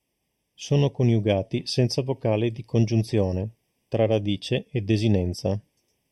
Sono coniugati senza vocale di congiunzione tra radice e desinenza.